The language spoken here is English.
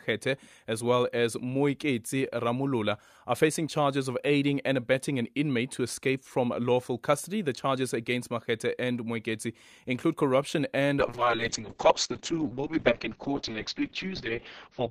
Makhetha, as well as Moeketsi Ramolula, are facing charges of aiding and abetting an inmate to escape from lawful custody. The charges against Makhetha and Moeketsi include corruption and violating a cops. The two will be back in court next week, Tuesday, for